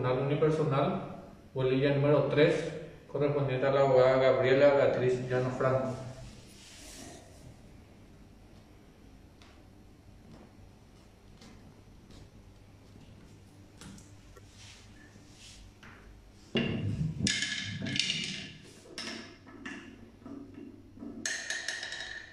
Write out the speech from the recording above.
Unipersonal, bolilla número 3, correspondiente a la abogada Gabriela Beatriz Llano Franco.